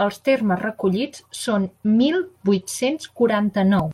els termes recollits són mil vuit-cents quaranta-nou.